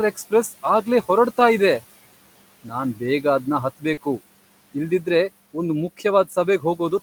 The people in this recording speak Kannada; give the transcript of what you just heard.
ಎಕ್ಸ್ಪ್ರೆಸ್ ಆಗ್ಲೇ ಹೊರಡ್ತಾ ಇದೆ. ನಾನ್ ಬೇಗ ಅದ್ನ ಹತ್ಬೇಕು, ಇಲ್ದಿದ್ರೆ ಒಂದ್ ಮುಖ್ಯವಾದ್ ಸಭೆಗ್ ಹೋಗೋದು